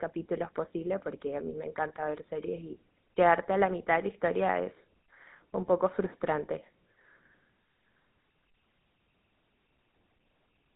capítulos posible, porque a mí me encanta ver series y quedarte a la mitad de la historia es un poco frustrante.